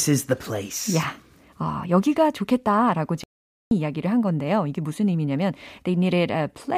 is the place. Yeah. 아, 여기가 좋겠다라고 지금 이야기를 한 건데요. 이게 무슨 의미냐면 they needed a place